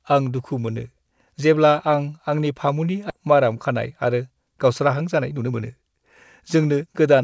आं दुखु मोनो जेब्ला आं आंनि फामुनि माराम खानाय आरो गावस्राहां जानाय नुनो मोनो। जोंनो गोदान